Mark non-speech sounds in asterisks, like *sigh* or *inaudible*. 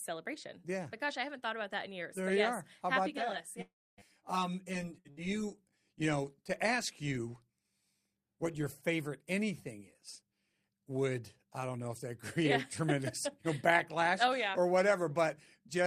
celebration. Yeah. But gosh, I haven't thought about that in years. There but you yes, are. How Happy about Gillis. That? Um, and do you, you know, to ask you what your favorite anything is? would I don't know if that *laughs* create yeah. tremendous you know, backlash oh, yeah. or whatever, but just